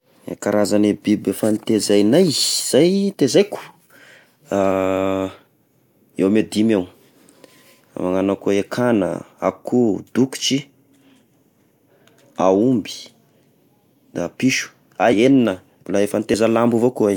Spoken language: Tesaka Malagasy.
Eh karazagny biby efa nitezaignay zay tezaiko eo amy dimy eo, magnana koa eh kagna, akoho, dokitry, aomby da piso, ah egnina mbola efa mitaiza lambo avao ko ay.